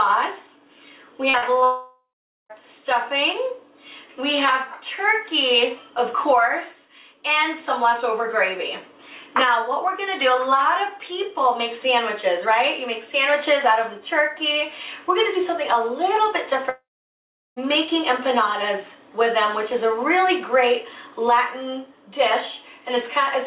sauce. We have stuffing. We have turkey, of course, and some leftover gravy. Now, what we're gonna do, a lot of people make sandwiches, right? You make sandwiches out of the turkey. We're gonna do something a little bit different making empanadas with them, which is a really great Latin dish. And it's kind of, it's